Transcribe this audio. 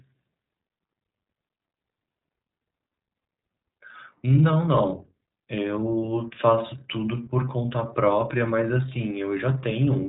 Não, não. Eu faço tudo por conta própria, mas assim, eu já tenho um